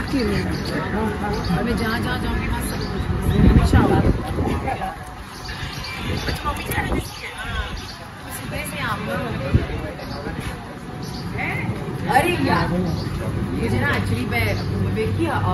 अरे यार ये ना एक्चुअली मैं बेटी